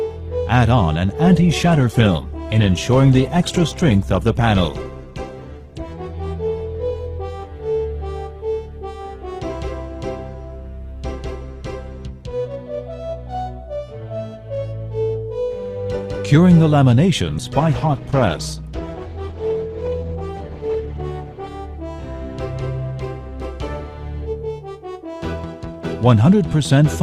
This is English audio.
Add on an anti-shatter film in ensuring the extra strength of the panel. curing the laminations by hot press. One hundred percent